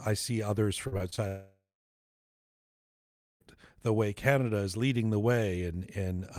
I see others from outside the way Canada is leading the way and, and